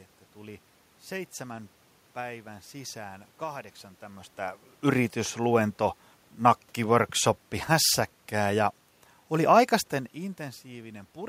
että tuli seitsemän päivän sisään kahdeksan tämmöistä yritysluento, nakkiworkshoppi, hässäkkää ja oli aikaisten intensiivinen